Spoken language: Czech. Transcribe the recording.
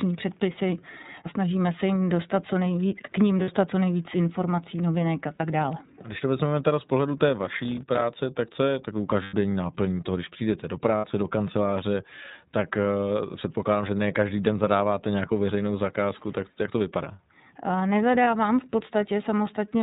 předpisy, snažíme se jim dostat co nejvíc, k ním dostat co nejvíc informací, novinek a tak dále. Když to vezmeme teda z pohledu té vaší práce, tak co je takovou každodenní náplní toho, když přijdete do práce, do kanceláře, tak eh, předpokládám, že ne každý den zadáváte nějakou veřejnou zakázku, tak jak to vypadá? Nezadávám v podstatě samostatně